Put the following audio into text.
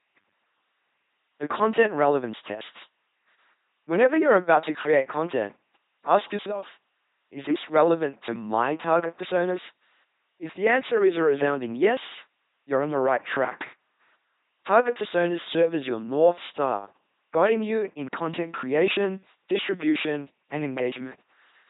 The Content Relevance Test. Whenever you're about to create content, ask yourself is this relevant to my target personas? If the answer is a resounding yes, you're on the right track. Target personas serve as your North Star, guiding you in content creation, distribution, and engagement.